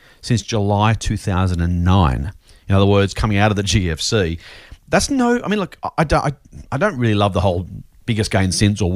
since July 2009. In other words, coming out of the GFC. That's no, I mean, look, I, don't, I, I don't really love the whole biggest gain since or